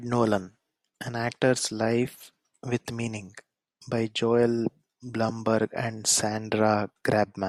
Nolan: An Actor's Life With Meaning," by Joel Blumberg and Sandra Grabman.